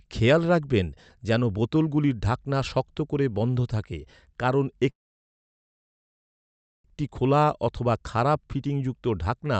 খেয়াল রাখবেন, যেন বোতলগুলির ঢাকনা শক্ত করে বন্ধ থাকে, কারণ একটি খোলা অথবা খারাপ ফিটিংযুক্ত ঢাকনা